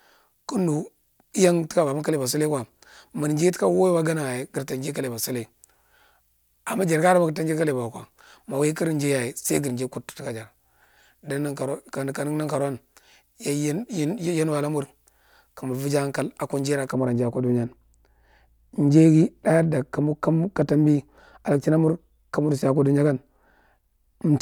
kag nm iyang taka babang kaleba salai kwa, magar njai taka wai gana yaye gar ta njai kaleba salai. Amma jair ga aran ma gar wai kigar njai saigar njai kutu taka ja lan nankaro’an, ka naga nankaro am yan- yan ya mu alamar, kamur vaji hankal akwa njai ra kamma njai akwa dunyan. Njai ga da yanda kamu kamar sa akwa dunya gan, mta